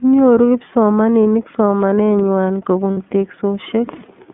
Nyoru kipsomaninik somanet ngwai kobun teksosiek